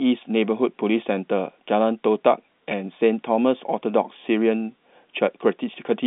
East Neighbourhood Police Centre Jalan Todak and Saint Thomas Orthodox Syrian Cathedral